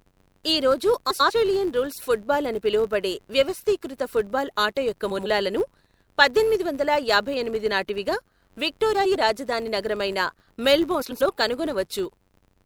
ఈ రోజు Australian rules football అని పిలువబడే వ్యవస్థీకృత ఫుట్బాల్ ఆట యొక్క మూలాలను, పద్దెనిమిది వందల యాభై ఎనిమిది నాటివిగా, విక్టోరియా రాజధాని నగరమైన మెల్బోర్న్లో కనుగొనవచ్చు.